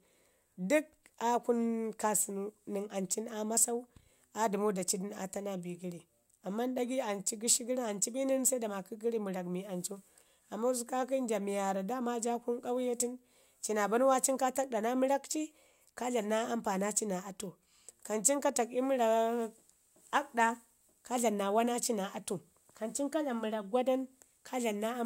dək aa kun ka sunu nən ancu nən aa masau aa dumu da aidu nən aa taa naa bigəri. amma dagai gəshi geri maki bənən sai da maki kəri wanda gəshi gəri ancu, aəmman kaki jaa wanda dama jaa kur auye tunu ci na bannwa cin ka takɗanaa mərra ci ka dlamna ampana ci naa atu kancin kataakoi mərrak aakkɗa ka dlam naa wannanci naa atu kamcin ka dlam mərrak gwadan ka dlam naa